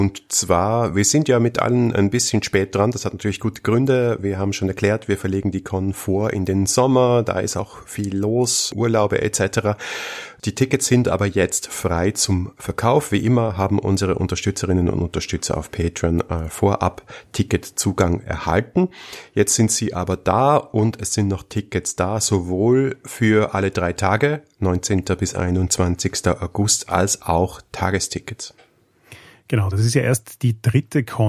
Und zwar, wir sind ja mit allen ein bisschen spät dran. Das hat natürlich gute Gründe. Wir haben schon erklärt, wir verlegen die Con vor in den Sommer. Da ist auch viel los, Urlaube etc. Die Tickets sind aber jetzt frei zum Verkauf. Wie immer haben unsere Unterstützerinnen und Unterstützer auf Patreon äh, vorab Ticketzugang erhalten. Jetzt sind sie aber da und es sind noch Tickets da, sowohl für alle drei Tage, 19. bis 21. August, als auch Tagestickets. Genau, das ist ja erst die dritte Con,